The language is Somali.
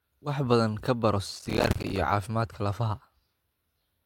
Wax badan ka baro sigaarka iyo caafimaadka lafaha.